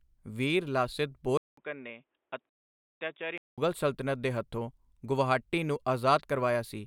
ਵੀਰ ਲਾਸਿਤ ਬੋਰਫੁਕਨ ਨੇ ਅੱਤਿਆਚਾਰੀ ਮੁਗ਼ਲ ਸਲਤਨਤ ਦੇ ਹੱਥੋਂ ਗੁਵਾਹਾਟੀ ਨੂੰ ਆਜ਼ਾਦ ਕਰਵਾਇਆ ਸੀ।